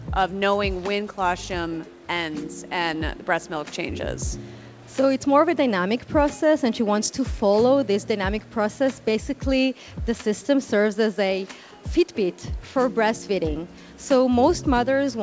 of knowing when colostrum ends and breast milk changes? So it's more of a dynamic process, and she wants to follow this dynamic process. Basically, the system serves as a Fitbit for breastfeeding. So most mothers